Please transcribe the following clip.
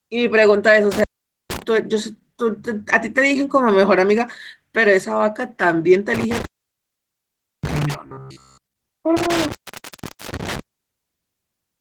Y mi pregunta es, o tú- yo, sé- tú- te- a ti te eligen como mejor amiga, pero esa vaca también te mejor amiga.